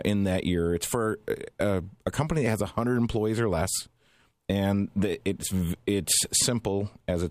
in that year. It's for a, uh, a company that has 100 employees or less and the, it's it's simple as